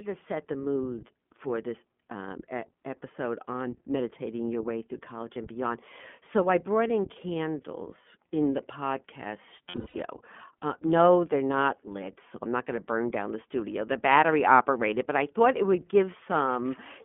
to set the mood for this um, e- episode on meditating your way through college and beyond. So I brought in candles in the podcast studio. Uh, no, they're not lit, so I'm not going to burn down the studio. They're battery operated, but I thought it would give some,